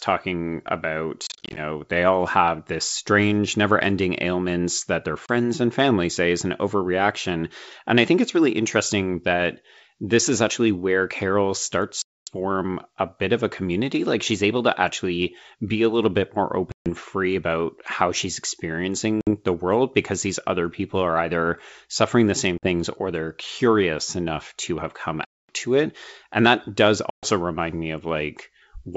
talking about you know they all have this strange, never ending ailments that their friends and family say is an overreaction, and I think it's really interesting that this is actually where Carol starts form a bit of a community. Like she's able to actually be a little bit more open and free about how she's experiencing the world because these other people are either suffering the same things or they're curious enough to have come to it. And that does also remind me of like